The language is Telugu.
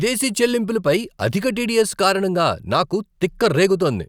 విదేశీ చెల్లింపులపై అధిక టిడిఎస్ కారణంగా నాకు తిక్క రేగుతోంది.